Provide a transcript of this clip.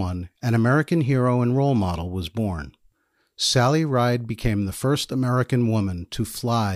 an American hero and role model was born. Sally Ride became the first American woman to fly